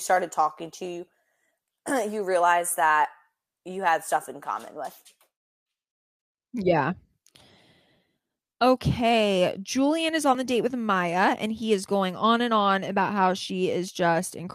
started talking to you, you realized that you had stuff in common with. Yeah. Okay, Julian is on the date with Maya and he is going on and on about how she is just